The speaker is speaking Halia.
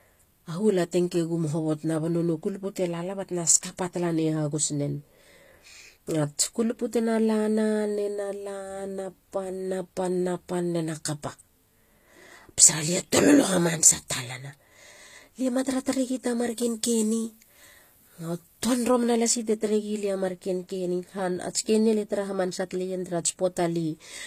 ahuola tank e gum hobotona. ba nono kulupu te lalala,. batena skapa talane hagusnen. Nats kulupu tena lana. ne nala na pan. na pan ne na kapa. Pesara lie tololo hamanasa talana. lie ma tarataregi ta mar ken keni. na i tuan romana lasi te taregi lia marken keni han. ats keni ali tara hamanasa taleyen tarats puata alila